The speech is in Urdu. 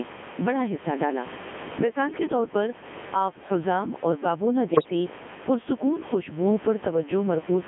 بڑا حصہ ڈالا مثال کے طور پر، آپ حُزام اور بابونہ جیسی پُر سکون خوشبوؤں پر توجہ مرکوز